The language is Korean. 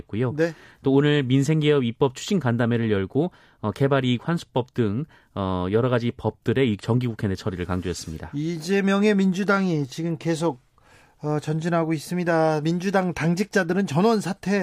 했고요. 네. 또 오늘 민생개혁 입법 추진 간담회를 열고 어, 개발이익 환수법 등 어, 여러 가지 법들의 이 정기국회 내 처리를 강조했습니다. 이재명의 민주당이 지금 계속 어, 전진하고 있습니다. 민주당 당직자들은 전원